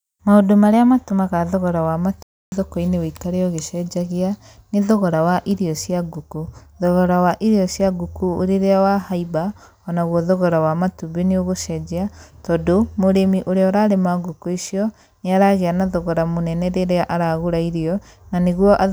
Maũndũ marĩa matũmaga thogora wa matumbĩ thoko-inĩ ũikare ũgĩcenjagia, nĩ thogora wa irio cia ngũkũ. Thogora wa irio cia ngũkũ rĩrĩa wahaimba, ona guo thogora wa matumbĩ nĩ ũgũcenjia tondũ, mũrĩmi ũrĩa ũrarĩma ngũkũ icio nĩ aragĩa na thogora mũnene rĩrĩa aragũra irio na nĩguo